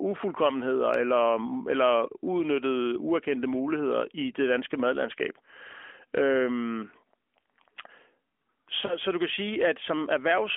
ufuldkommenheder eller, eller udnyttede, uerkendte muligheder i det danske madlandskab. Øhm, så, så du kan sige, at som erhvervsmand